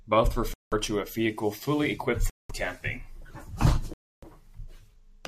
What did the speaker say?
Both refer to a vehicle fully equipped for camping.